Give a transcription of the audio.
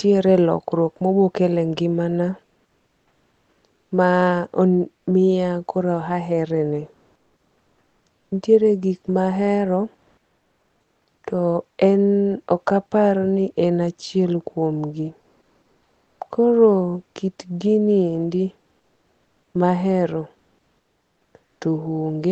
nitiere lokruok mobokelo e ngimana ma miya koro ahere ne. Nitiere gik mahero to en ok apar ni en achiel kuom gi. Koro kit gini endi mahero to onge.